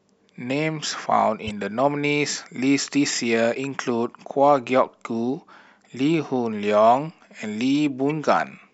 names found in the nominees' list this year include Kwa Geok Goo Lee Hoon Leong and Lee Boon Gan